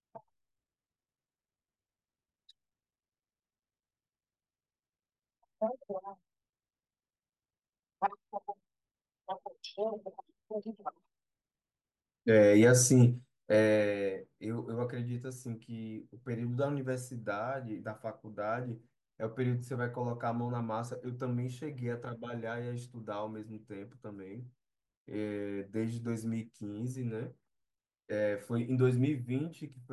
É, e assim, é, eu, eu acredito assim que o período da universidade, da faculdade, é o período que você vai colocar a mão na massa. Eu também cheguei a trabalhar e a estudar ao mesmo tempo também, é, desde dois mil e quinze né? É, foi em 2020, que